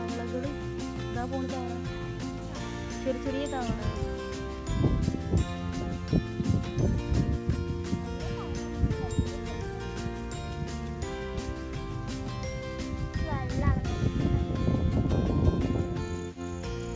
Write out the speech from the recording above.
മുള പോണതാണ് ചെറിയ ചെറിയ തവണ